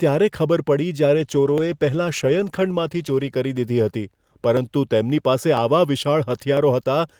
ત્યારે ખબર પડી જ્યારે ચોરોએ પહેલા શયનખંડમાંથી ચોરી કરી દીધી હતી, પરંતુ તેમની પાસે આવા વિશાળ હથિયારો હતા